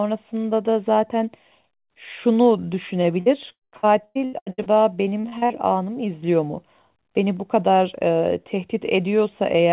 Sonrasında da zaten şunu düşünebilir. Katil acaba benim her anımı izliyor mu? Beni bu kadar e, tehdit ediyorsa eğer